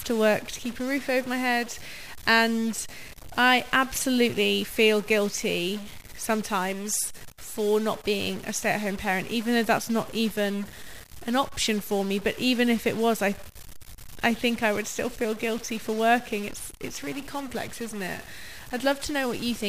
to work to keep a roof over my head. And I absolutely feel guilty sometimes for not being a stay at home parent, even though that's not even an option for me. But even if it was, I I think I would still feel guilty for working. It's it's really complex, isn't it? I'd love to know what you think